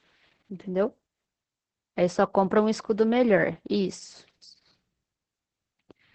entendeu? Aí só compra um escudo melhor. Isso.